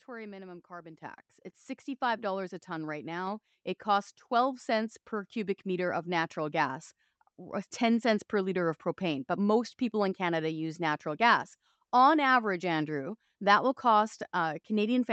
minimum carbon tax. It's $65 a ton right now. It costs 12 cents per cubic meter of natural gas, 10 cents per liter of propane. But most people in Canada use natural gas on average, Andrew, that will cost uh, Canadian